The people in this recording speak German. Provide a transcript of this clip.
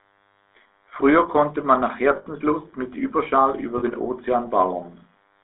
Früher konnte man nach Herzenslust mit Überschall über den Ozean ballern.